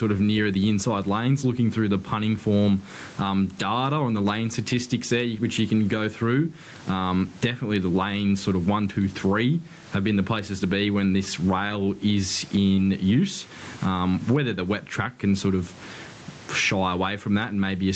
sort of nearer the inside lanes, looking through the punting form um, data on the lane statistics there, which you can go through. Um, definitely the lanes sort of one, two, three have been the places to be when this rail is in use. Um, whether the wet track can sort of shy away from that and maybe